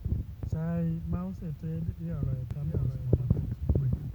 Chai ma oseted iolo e thamos mondo kik kwe